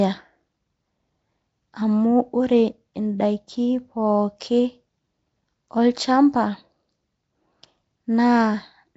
Amu ore idaiki pooki olchamba, naa